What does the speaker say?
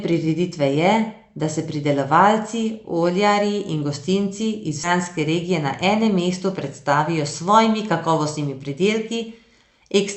prireditve je, da se pridelovalci, oljarji in gostinci iz jadranske regije na enem mestu predstavijo s svojimi kakovostnimi pridelki, ekstra